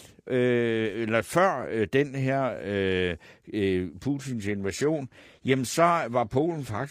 øh, eller før øh, den her øh, øh, Putins invasion, jamen så var Polen faktisk